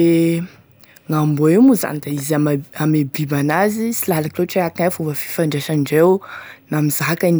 gn'amboa io moa zany izy e ame maha biby an'azy sy lalako loatry hoe akoagnay e fomba fifandraisandreo na mizaka